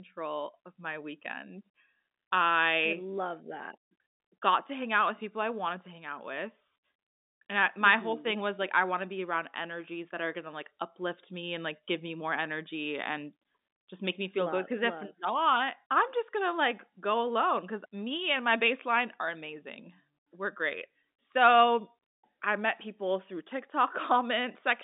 control of my weekend. I, I love that. Got to hang out with people I wanted to hang out with. And I, my mm-hmm. whole thing was like, I want to be around energies that are going to like uplift me and like give me more energy and just make me feel love, good because if not i'm just gonna like go alone because me and my baseline are amazing we're great so i met people through tiktok comment